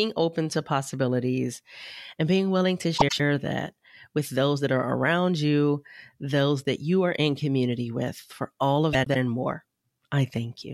open to possibilities, and being willing to share that with those that are around you, those that you are in community with, for all of that and more, I thank